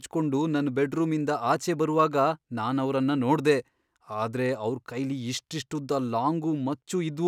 ದೋಚ್ಕೊಂಡು ನನ್ ಬೆಡ್ರೂಮಿಂದ ಆಚೆ ಬರುವಾಗ ನಾನವ್ರನ್ನ ನೋಡ್ದೆ, ಆದ್ರೆ ಅವ್ರ್ ಕೈಲಿ ಇಷ್ಟಿಷ್ಟುದ್ದ ಲಾಂಗು, ಮಚ್ಚು ಇದ್ವು,